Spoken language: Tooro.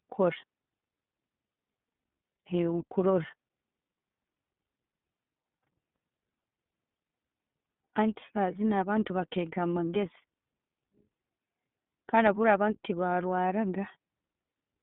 bikukora ebyenkurora. Hati saha zinu abantu bakega amagezi, kara buli abantu tebarwaraga,